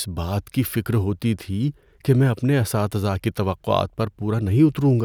بات کی فکر ہوتی تھی کہ میں اپنے اساتذہ کی توقعات پر پورا نہیں اتروں